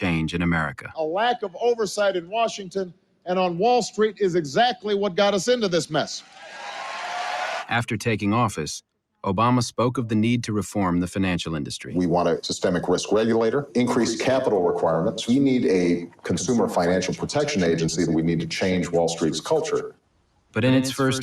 change in America. A lack of oversight in Washington and on Wall Street is exactly what got us into this mess. After taking office, Obama spoke of the need to reform the financial industry. We want a systemic risk regulator, increased capital requirements. We need a consumer financial protection agency. We need to change Wall Street's culture. But in its first year,